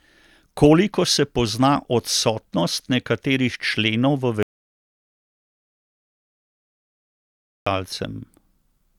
Koliko se pozna odsotnost nekaterih členov v poslušalcem?